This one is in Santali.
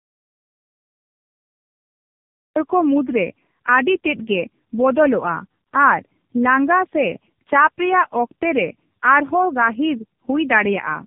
ᱦᱚᱲᱠᱚ ᱢᱩᱫᱽᱨᱮ ᱟᱹᱰᱤᱛᱮᱫ ᱜᱮ ᱵᱚᱫᱚᱞᱚᱜᱼᱟ ᱟᱨ ᱞᱟᱸᱜᱟ ᱥᱮ ᱪᱟᱯ ᱨᱮᱭᱟᱜ ᱚᱠᱛᱮ ᱨᱮ ᱟᱨᱦᱚᱸ ᱜᱟᱹᱦᱤᱨ ᱦᱩᱭ ᱫᱟᱲᱮᱭᱟᱜᱼᱟ